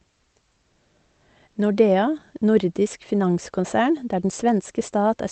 Nordea, nordisk finanskonsern, der den svenske stat er